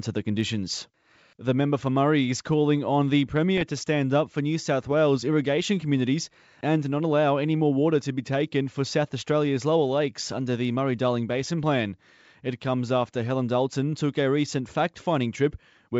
the conditions. The member for Murray is calling on the Premier to stand up for New South Wales irrigation communities and not allow any more water to be taken for South Australia's lower lakes under the Murray Darling Basin Plan. It comes after Helen Dalton took a recent fact finding trip where